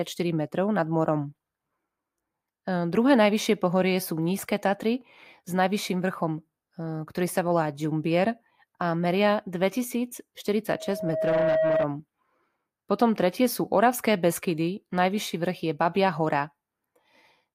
metrov nad morom. E, druhé najvyššie pohorie sú Nízke Tatry s najvyšším vrchom, e, ktorý sa volá Džumbier a meria 2046 metrov nad morom. Potom tretie sú Oravské Beskydy, najvyšší vrch je Babia hora